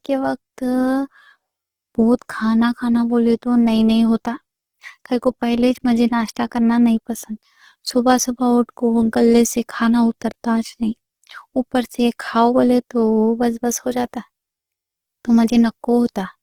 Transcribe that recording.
کے وقت بولے تو نہیں نہیں ہوتا۔ کائیں کوں پہلے جی مجھے ناشتہ کرنا نہیں پسند۔ صبح صبح اٹھ کے گلے سے کھانا اترتا اچھا نہیں۔ اوپر سے کھاؤ بولے تو بس بس ہو جاتا۔ تو مجھے نکوں ہوتا۔